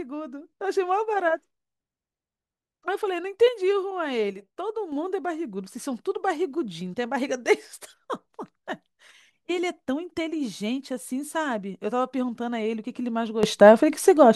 barrigudo. Eu achei mó barato. Aí eu falei, não entendi o rumo a ele. Todo mundo é barrigudo, vocês são tudo barrigudinho, tem a barriga desse. tamanho." Ele é tão inteligente assim, sabe? Eu tava perguntando a ele o que que ele mais gostava. Eu falei, o que você gosta?